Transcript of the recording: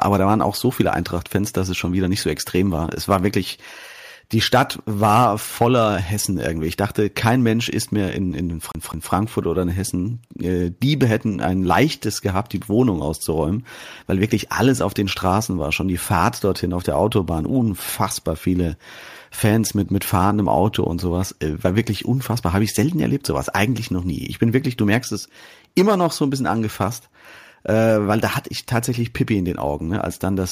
Aber da waren auch so viele Eintracht-Fans, dass es schon wieder nicht so extrem war. Es war wirklich die Stadt war voller Hessen irgendwie. Ich dachte, kein Mensch ist mehr in, in Frankfurt oder in Hessen. Äh, Diebe hätten ein leichtes gehabt, die Wohnung auszuräumen, weil wirklich alles auf den Straßen war. Schon die Fahrt dorthin auf der Autobahn, unfassbar viele Fans mit, mit fahrendem Auto und sowas. Äh, war wirklich unfassbar. Habe ich selten erlebt, sowas. Eigentlich noch nie. Ich bin wirklich, du merkst es, immer noch so ein bisschen angefasst äh, weil da hatte ich tatsächlich Pippi in den Augen, ne? als dann das,